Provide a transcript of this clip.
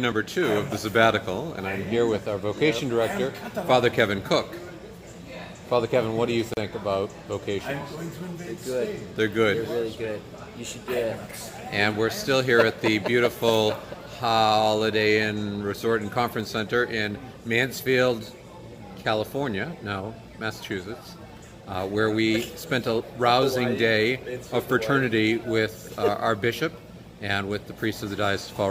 number two of the sabbatical, and I'm here with our vocation director, Father Kevin Cook. Father Kevin, what do you think about vocations? They're good. They're good. They're really good. You should do it. And we're still here at the beautiful Holiday Inn Resort and Conference Center in Mansfield, California. No, Massachusetts uh, where we spent a rousing day of fraternity with uh, our bishop and with the priests of the Diocese of Fall